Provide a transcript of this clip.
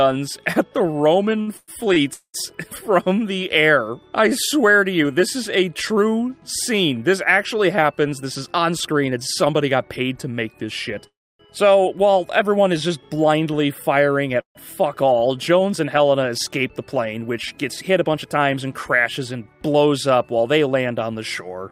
at the Roman fleets from the air. I swear to you, this is a true scene. This actually happens. This is on screen, and somebody got paid to make this shit. So, while everyone is just blindly firing at fuck all, Jones and Helena escape the plane, which gets hit a bunch of times and crashes and blows up while they land on the shore.